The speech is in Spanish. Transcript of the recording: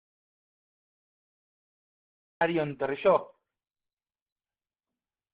seminario en Torelló.